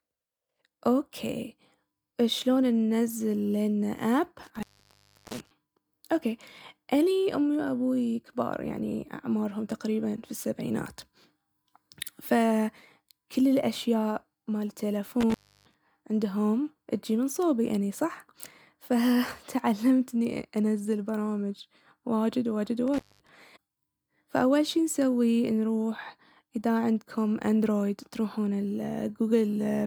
أوكي، شلون ننزل لينا آب أوكي.. أني أمي و أبويي كبار، يعني أعمارهم تقريباً في السبعينات، ف كل الأشياء مال التيلفون عندهم تجي من صوبي أني، صح؟ ف تعلمت إني انزل برامج واجد واجد فأول شي نسويه نروح.. اذا عندكم أندرويد تروحون جوجل